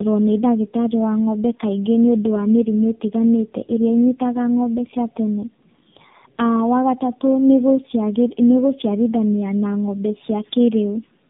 nĩ ndagĩtarĩ wa ngombe kaingĩ nĩũndũ wa mĩrimũ ĩtiganĩte, ĩrĩa ĩnyitaga ngombe cia tene. Wagatatũ nĩ gũciarithania na ngombe cia kĩrĩu.